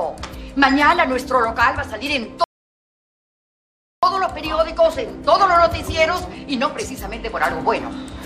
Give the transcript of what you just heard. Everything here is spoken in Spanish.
Mañana nuestro local va a salir en todos los periódicos, en todos los noticieros y no precisamente por algo bueno.